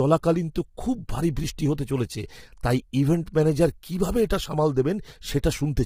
চলাকালীন তো খুব ভারী বৃষ্টি হতে চলেছে, তাই, ইভেন্ট ম্যানেজার কীভাবে এটা সামাল দেবেন সেটা শুনতে